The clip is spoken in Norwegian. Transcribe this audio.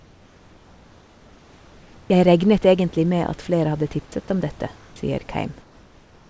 Jeg regnet egentlig med at flere hadde tipset om dette , sier Keim.